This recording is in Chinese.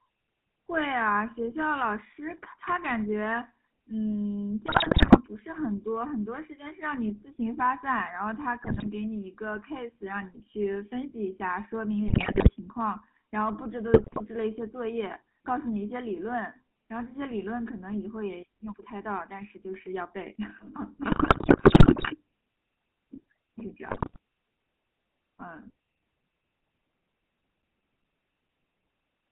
会啊，学校老师他感觉，嗯，教的内容不是很多，很多时间是让你自行发散，然后他可能给你一个 case，让你去分析一下，说明里面的情况，然后布置的布置了一些作业，告诉你一些理论，然后这些理论可能以后也用不太到，但是就是要背，是这样，嗯